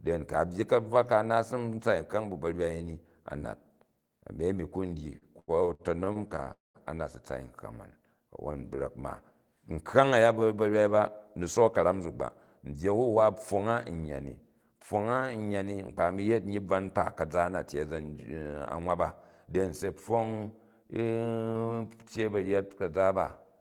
Tha ku̱ g byyi ka̱bvwa ka a naat si ntsaai nkhang bu ba̱rwai ni a nat. Ami a̱ni ku n dyi, ko a̱ta̱non. Ka a nat u si tsaai nkhang nwon na a̱uwon u brak. Ma nkhang a̱ya bu ba̱rywai ba, ni sook ka̱ram nzuk ba, n byyi a̱huhwa pfong a u yya ni, pfong a n yya ni nkpa a̱ni yet nyyi bvwan kpa kaza na tyei a̱za̱n an wap a thar se pfong tyyei ba̱ryet ka̱za ba